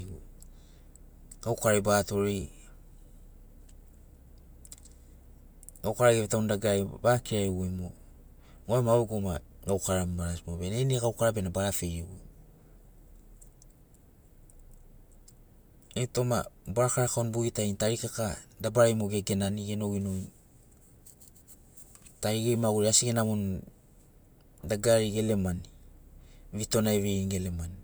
veiri gaukarai bara toreri gaukara ge vetaun dagarari bara kirari goi mogo goiagoma au gegu goma gaukara barasi bena eni gaukara mogo benam bara feiri goi ini toma bo rakaurakaun bo gitarin tari kika dabarai moḡo e genan ge noginogin tari geri maguri asi genamoni dagarari gelemani vito na eveirini gelemani